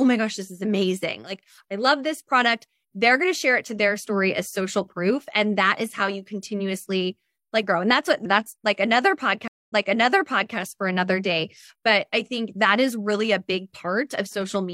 oh my gosh, this is amazing. Like, I love this product. They're going to share it to their story as social proof. And that is how you continuously like grow. And that's what that's like another podcast for another day. But I think that is really a big part of social